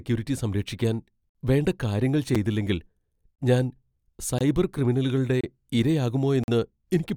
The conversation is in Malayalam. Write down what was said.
സെക്യൂരിറ്റി സംരക്ഷിക്കാൻ വേണ്ട കാര്യങ്ങൾ ചെയ്തില്ലെങ്കിൽ ഞാൻ സൈബർ ക്രിമിനലുകളുടെ ഇരയാകുമോയെന്ന് എനിക്ക്